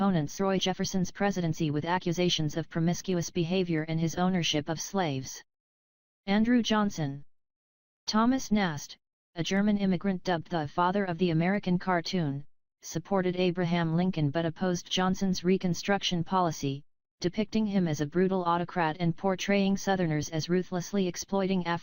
opponents destroy Jefferson's presidency with accusations of promiscuous behavior and his ownership of slaves. Andrew Johnson Thomas Nast, a German immigrant dubbed the father of the American cartoon, supported Abraham Lincoln but opposed Johnson's Reconstruction policy, depicting him as a brutal autocrat and portraying Southerners as ruthlessly exploiting